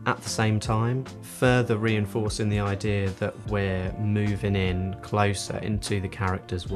at the same time, further reinforcing the idea that we're moving in closer into the character's